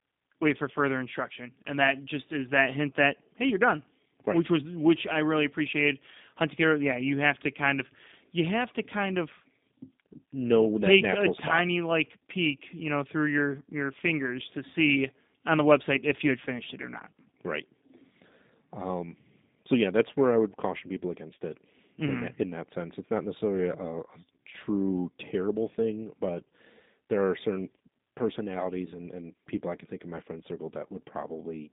Wait for further instruction," and that just is that hint that, "Hey, you're done." Right. Which was which I really appreciated. Hunt a Killer. Yeah, you have to kind of, you have to kind of know that take a spot. tiny like peek, you know, through your your fingers to see on the website if you had finished it or not. Right. Um, so yeah, that's where I would caution people against it. Mm-hmm. In, that, in that sense, it's not necessarily a, a true terrible thing, but there are certain personalities and, and people I can think of my friend circle that would probably